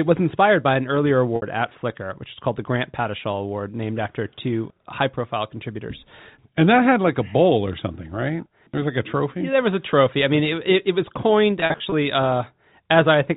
it was inspired by an earlier award at Flickr, which is called the Grant Padishall Award, named after two high profile contributors. And that had like a bowl or something, right? There was like a trophy. Yeah, there was a trophy. I mean, it it, it was coined actually. Uh, as I think